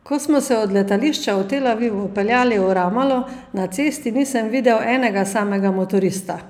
Ko smo se od letališča v Tel Avivu peljali v Ramalo, na cesti nisem videl enega samega motorista!